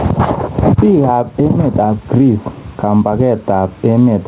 Bikab emetab Greece kambaketab emetab